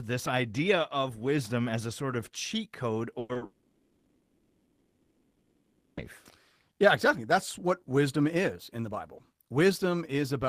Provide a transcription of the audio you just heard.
this idea of wisdom as a sort of cheat code or life. Yeah, exactly. That's what wisdom is in the Bible. Wisdom is